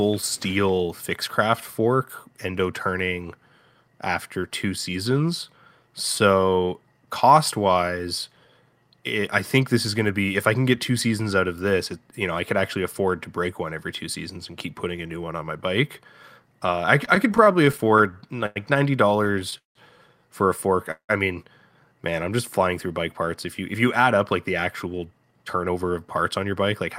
full steel Fixcraft fork endo turning after two seasons. So cost wise, I think this is going to be if I can get two seasons out of this, it, you know, I could actually afford to break one every two seasons and keep putting a new one on my bike. Uh, I, I could probably afford like ninety dollars for a fork. I mean, man, I'm just flying through bike parts. If you if you add up like the actual turnover of parts on your bike, like how